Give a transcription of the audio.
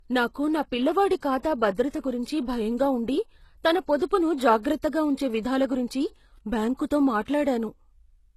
నాకు నా పిల్లవాడి ఖాతా భద్రత గురించి భయంగా ఉండి తన పొదుపును జాగ్రత్తగా ఉంచే విధాల గురించి బ్యాంకుతో మాట్లాడాను.